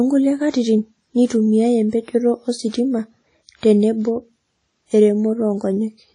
toonkulie katitin, neitumiyai empejoto ositima tenebo eremoto oonkonyek.